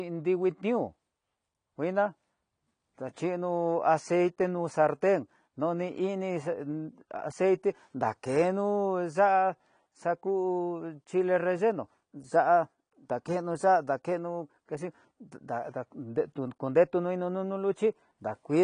dingui nió nguiná, tachinó aceite no salten ini aceite ndakenó ya'á xaku chile relleno ya'á dakeno ya'á dakeno quesillo, da- da konetono no nduxhí ndakuino